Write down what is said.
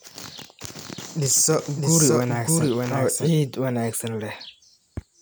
Dhiso guri wanaagsan oo ciid wanaagsan leh.